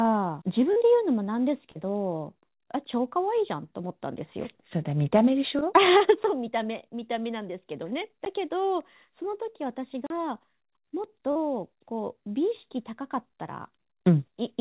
が、自分で言うのもなんですけど、あ、超可愛いじゃんと思ったんですよ。そうだ、見た目でしょ そう、見た目、見た目なんですけどね。だけど、その時私がもっとこう美意識高かったら、うんい